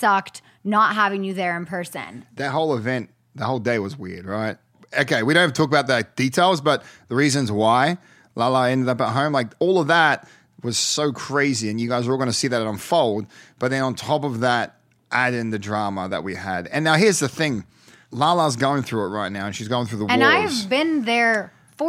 sucked not having you there in person." That whole event the whole day was weird, right? Okay, we don't have to talk about the details, but the reasons why Lala ended up at home, like all of that was so crazy, and you guys are all going to see that unfold. But then on top of that, add in the drama that we had. And now here's the thing: Lala's going through it right now, and she's going through the. And wars. I've been there for